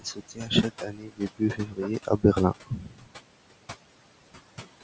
se tient chaque année début février, à Berlin.